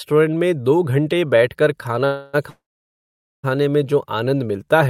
restaurant में दो घण्टे बैठकर खाना खाने में जो आनन्द मिलता